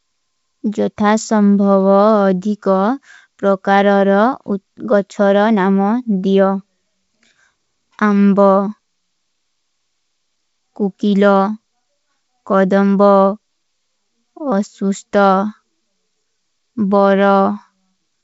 ଜଥା ସଂଭଵ ଅଧିକ ପ୍ରକାର ଔର ଉତ୍ଗଚ୍ଛର ନମ ଦିଯୋ। ଆମ୍ବ, କୁକିଲ, କଦମ୍ବ, ଅସୁସ୍ତ, ବର,